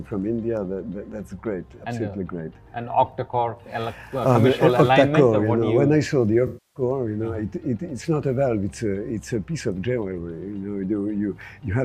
from India, that, that that's great, absolutely and, uh, great. And octacore, core uh, visual ah, alignment. Octacore, you know, you... When I saw the octacore, you know, it, it, it's not a valve; it's a it's a piece of jewelry. You know, you you, you have